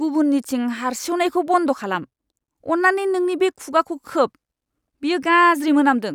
गुबुननिथिं हार्सिउनायखौ बन्द खालाम। अन्नानै नोंनि खुगाखौ खोब। बेयो गाज्रि मोनामदों!